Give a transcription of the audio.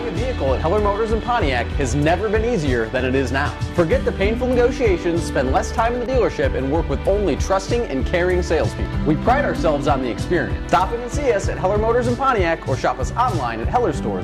a vehicle at Heller Motors in Pontiac has never been easier than it is now. Forget the painful negotiations, spend less time in the dealership, and work with only trusting and caring salespeople. We pride ourselves on the experience. Stop in and see us at Heller Motors in Pontiac or shop us online at hellerstores.com.